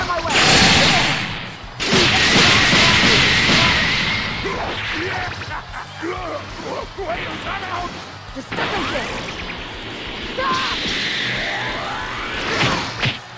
Just stuck like this. Stop!